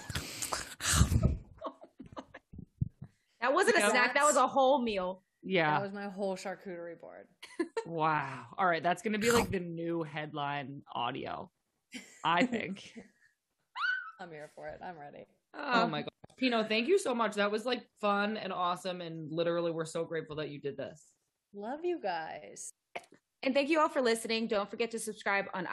that wasn't a snack. That was a whole meal. Yeah. That was my whole charcuterie board. wow. All right. That's going to be like the new headline audio, I think. I'm here for it. I'm ready. oh my God. Pinoe, thank you so much. That was like fun and awesome. And literally, we're so grateful that you did this. Love you guys. And thank you all for listening. Don't forget to subscribe on